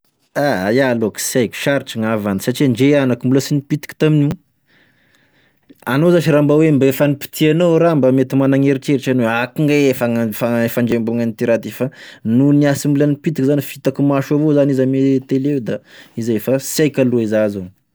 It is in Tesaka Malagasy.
Ah ah ah, iao loa ka sy haiko satria sarotra gn'avandy satria ah na koa mbola sy nipitiky tamin'io, anao zasy raha mba oe mba efa nipitihanao e raha mba mety managny eritreritry anao oe akogn'aia gne fagna- faha- fandrembognan'ity fa noho ny ah sy mbola nipitiky zany fa hitako maso avao zany izy ame tele io da izay fa sy haiko aloha izà zao.